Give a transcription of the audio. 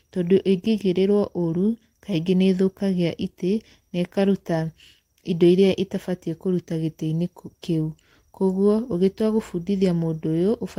tondũ ĩngĩigĩrĩrwo ũũru kaingĩ nĩ ĩthũkagia itĩ na ĩkaruta indo irĩa ĩtabatiĩ kũruta gĩtĩ-inĩ kĩu. Kũguo, ũgĩtua gũbundithia mũndũ ũyũ